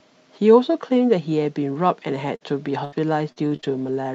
he also claimed that he had been robbed and had to be hospitalised due to malaria